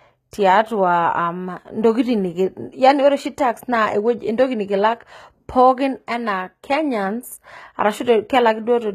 tiatua uhm intokitin nikiin yani ore oshi tax naa ewueji naa entoki nikilak pookin anaa kenyans arashu te kelaki duo te